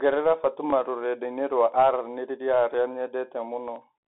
ongerera Fatuma rũrenda-inĩ rwa aranĩrĩrĩa arĩa nyendete mũno